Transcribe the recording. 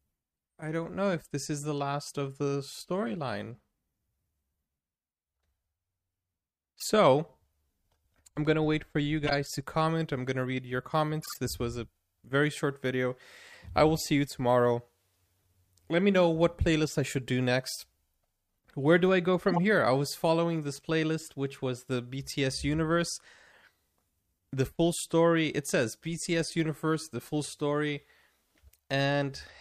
I don't know if this is the last of the storyline. So I'm going to wait for you guys to comment. I'm going to read your comments. This was a very short video. I will see you tomorrow. Let me know what playlist I should do next. Where do I go from here? I was following this playlist, which was the BTS universe. The full story, it says BTS universe, the full story. And